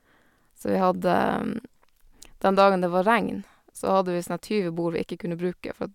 så vi hadde Dem dagene det var regn, så hadde vi sånn der tyve bord vi ikke kunne bruke, for